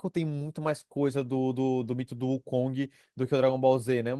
tem muito mais coisa do, do, do mito do Wukong do que o Dragon Ball Z, né,